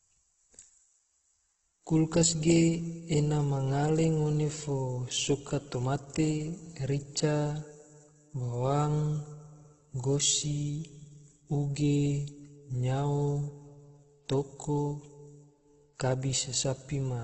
Kulkas ge, ena ma ngale ngone fo soka tomate, rica, bawang, gosi, uge, nyao, toko, kabi, se sapi ma